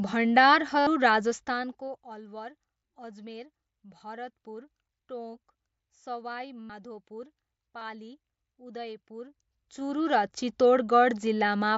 भण्डारहरू राजस्थानको अलवर, अजमेर, भरतपुर, टोँक, सवाई माधोपुर, पाली, उदयपुर, चुरू र चित्तोडगढ जिल्लामा